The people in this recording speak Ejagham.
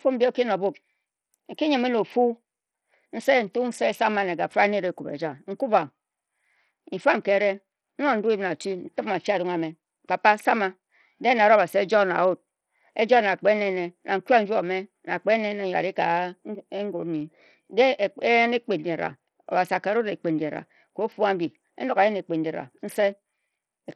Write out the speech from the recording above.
mbi oki nomwne, oki yemhe na ofu. okup nse se, sang na egafra. Nkup wue dey otue obha ojue na nya ya ka ofu mbi okare wut nna, nnkupwue nfam ka erie. Nnkok ndonyin na atue, ntem achi arung nkup wue se papa, dehe enare ejuwue nawut. na nkuwue nju ome, a na abhon ame ana anne ame chen chen obhase akare wut ekpin ji ra ka ofo ambi.